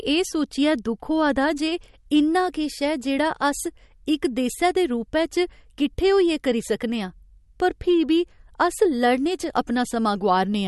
एह् सोच्चियै दुख होआ दा जे इन्ना किश ऐ जेह्ड़ा अस इक देसै दे रूपै इच्च किट्ठे होइयै करी सकने आं पर फ्ही बी अस लड़ने च अपना समां गोआ'रने